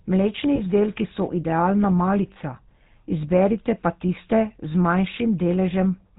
Mlečni izdelki so idealna malica, izberite pa tiste z manjšim deležem